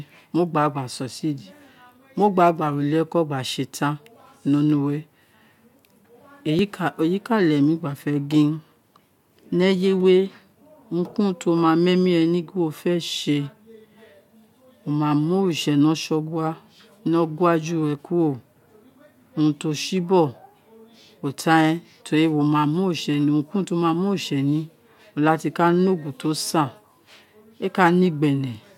mo gba e gba succeed mo gba gba re ulieko gba se tan ni onuwe eyi ka leghe gba fe gin ni eye we urun ki urun ti wo ma mu emi gin wo fe se wo ma mu oritse ni osogua ni ogua ju ro kuro, urun ti o si bogho o tan ren, tori, wo ma mu oritse urun ki urun ti wo ma mu oritse mu ni o la ti ka ne ogun ti o san ee ka ne ignene.